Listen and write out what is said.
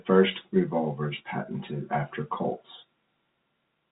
first revolvers patented after Colt's.